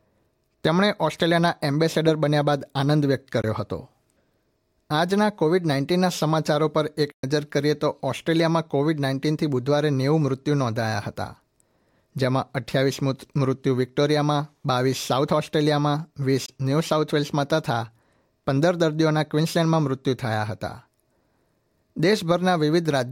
તેમણે ઓસ્ટ્રેલિયાના એમ્બેસેડર બન્યા બાદ આનંદ વ્યક્ત કર્યો હતો આજના કોવિડ નાઇન્ટીનના સમાચારો પર એક નજર કરીએ તો ઓસ્ટ્રેલિયામાં કોવિડ નાઇન્ટીનથી બુધવારે નેવું મૃત્યુ નોંધાયા હતા જેમાં અઠ્યાવીસ મૃત્યુ વિક્ટોરિયામાં બાવીસ સાઉથ ઓસ્ટ્રેલિયામાં વીસ ન્યૂ સાઉથ વેલ્સમાં તથા પંદર દર્દીઓના ક્વિન્સલેન્ડમાં મૃત્યુ થયા હતા દેશભરના વિવિધ રાજ્યો